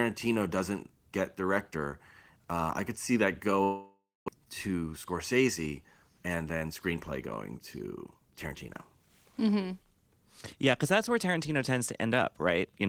Tarantino doesn't get director, uh, I could see that going to Scorsese and then screenplay going to Tarantino. Mm-hmm. Yeah, because that's where Tarantino tends to end up, right? You